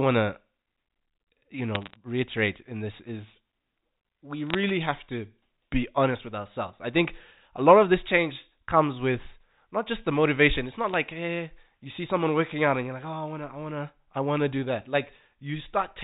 want to, you know, reiterate in this is we really have to be honest with ourselves. I think a lot of this change comes with not just the motivation. It's not like hey, eh, you see someone working out and you're like, oh, I wanna, I wanna, I wanna do that. Like you start